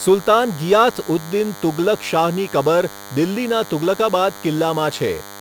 સુલતાન ગિયાથ ઉદ દીન તુગલક શાહની કબર દિલ્હીના તુગલકાબાદ કિલ્લામાં છે.